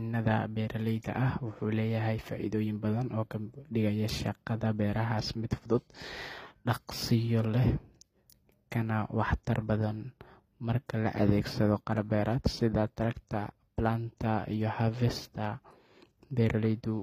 beeralayda ah wuxuu leeyahay faa’iidooyin badan oo ka dhigaya shaqada beeraha mid fudud, dhaqsiyo leh, kana waxtar badan. Marka la adeegsado qalab beereed sida tractor, planter, iyo harvester, beeraleydu